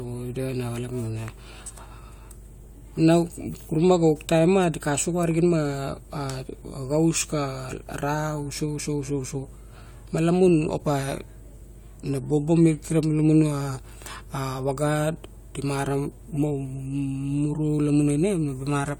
vade na xalap mon nau kurumaga taim ma digaso rige ma axaus ka ra usousousouso mala mun opa na bobo mi kirip malamun a avaga di mara mo- mo muro lamun enan di ma ra